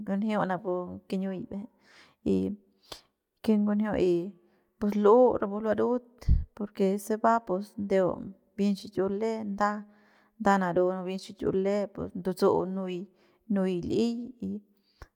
ngunjiu napu kiñiuy baejey y ken ngunjiu y pus l'u rapu larut porque se va ndeu bien xichulet nda nda naru napu bien xichule pus ndutsu'u nuy li'i y